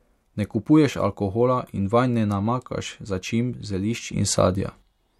Ne kupuješ alkohola in vanj ne namakaš začimb, zelišč in sadja.